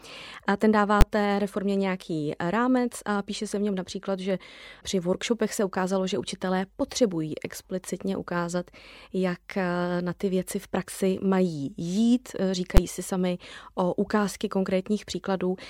a ten dává té reformě nějaký rámec a píše se v něm například, že při workshopech se ukázalo, že učitelé potřebují explicitně ukázat, jak eh, na ty věci v praxi mají jít, Eh, říkají si sami o ukázky konkrétních příkladů,